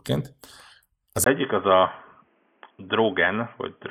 egyébként. Az egyik az a Drogen, vagy